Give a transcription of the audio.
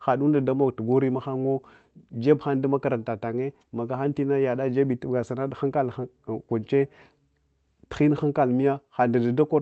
haɗaɗa damog gori mahanwa jebhanghe dun makaranta tanye magahanye yaɗajeb ɗubula thunna hankaltu kwanche tuhen hankalmiya haɗaɗa kor